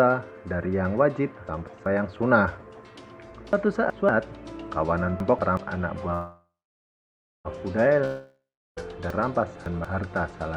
dari yang wajib sampai yang sunnah. Suatu saat, kawanan perampok anak buah Fudail dan merampas harta salah